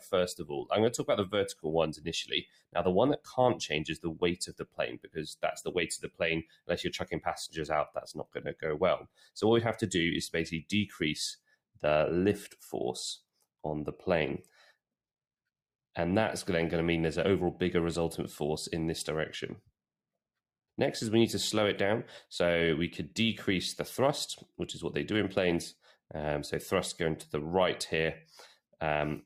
first of all. I'm going to talk about the vertical ones initially. Now, the one that can't change is the weight of the plane because that's the weight of the plane. Unless you're chucking passengers out, that's not going to go well. So what we have to do is basically decrease the lift force on the plane. And that's then going to mean there's an overall bigger resultant force in this direction. Next is we need to slow it down. So we could decrease the thrust, which is what they do in planes. Um, so thrust going to the right here. Um,